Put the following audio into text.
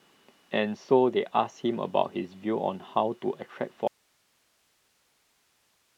and so they asked him about his views on how to attract foreign